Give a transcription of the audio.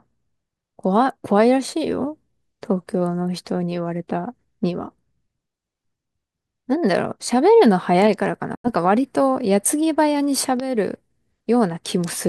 怖い、怖いらしいよ。東京の人に言われたには。なんだろう、喋るの早いからかな。んか割と矢継ぎ早に喋るような気もす